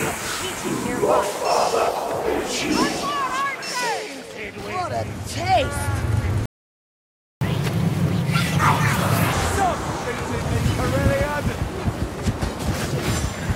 eating One more What a taste!